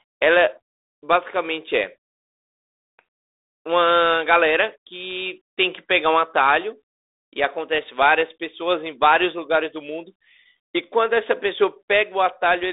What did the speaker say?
Ela é, basicamente é uma galera que tem que pegar um atalho e acontece várias pessoas em vários lugares do mundo. E quando essa pessoa pega o atalho,